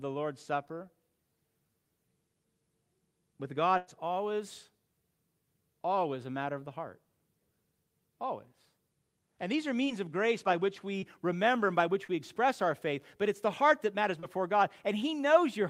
the Lord's Supper, with God, it's always, always a matter of the heart. Always. And these are means of grace by which we remember and by which we express our faith, but it's the heart that matters before God. And He knows your